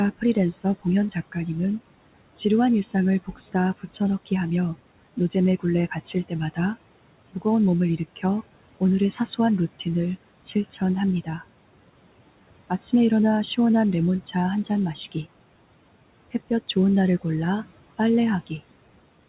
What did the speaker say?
프리랜서 봉현 작가님은 지루한 일상을 복사 붙여넣기 하며 노잼의 굴레에 갇힐 때마다 무거운 몸을 일으켜 오늘의 사소한 루틴을 실천합니다. 아침에 일어나 시원한 레몬차 한 잔 마시기. 햇볕 좋은 날을 골라 빨래하기.